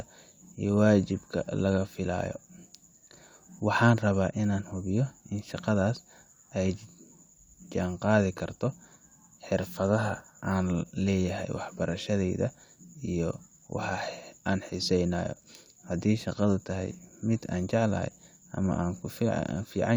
iyo waajibaadka laga filayo. Waxaan rabaa in aan hubiyo in shaqadaas ay la jaanqaadi karto xirfadaha aan leeyahay, waxbarashadayda, iyo waxa aan xiisaynayo. Haddii shaqadu tahay mid aan jecelahay ama aan ku fiicanahay,